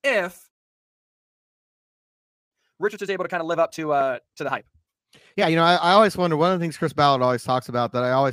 if Richards is able to kind of live up to uh, to the hype. Yeah, you know, I, I, always wonder one of the things Chris Ballard always talks about that I always